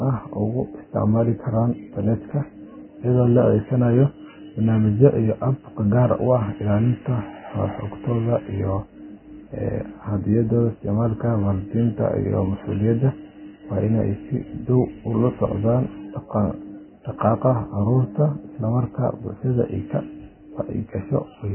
ah ugu isticmaali karaan internetka, iyadoo la adeegsanayo barnaamijyo iyo apps gaar ah oo ilaalinaya xogtooda iyo xaddidaya isticmaalka. Waalidiinta iyo masuuliyiinta waa in ay si dhow ula socdaan dhaqdhaqaaqa carruurtooda, isla markaana bulshadu ay ka wacyi gasho